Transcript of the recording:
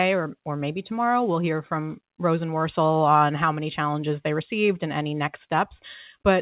or, or maybe tomorrow, we'll hear from Rosenworcel on how many challenges they received and any next steps. But